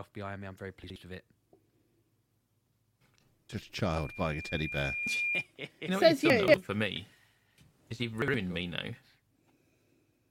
behind me. I'm very pleased with it. Just a child buying a teddy bear. you know what Says you've done, you. though, for me? Is you've ruined me now.